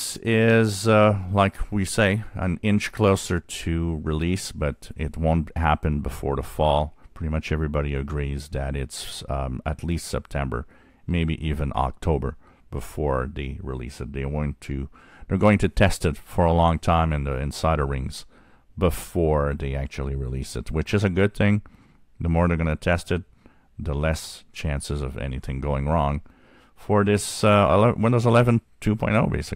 is, uh, like we say, an inch closer to release, but it won't happen before the fall. Pretty much everybody agrees that it's um, at least September, maybe even October before they release it. They want to, they're going to test it for a long time in the insider rings before they actually release it, which is a good thing. The more they're going to test it, the less chances of anything going wrong for this uh, Windows 11 2.0 basically.